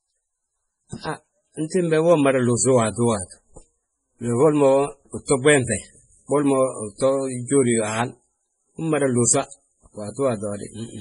Haa, antiimbi he, woo mmada luusi waato waati. Iyoo, boli mo utoɓenŧe, boli mo uto jóodi a hal, uu mmada luusa waato waati hunhuŋ.